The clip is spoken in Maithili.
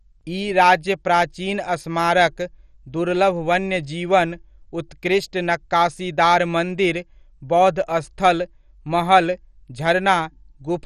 ई राज्य प्राचीन स्मारक, दुर्लभ वन्य जीवन, उत्कृष्ट नक्काशीदार मन्दिर, बौद्ध स्थल, महल, झरना, गुफा,